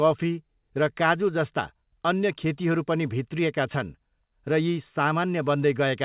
coffee र काजु जस्ता अन्य खेतीहरू पनि भित्रिएका छन् र यी सामान्य बन्दै गएका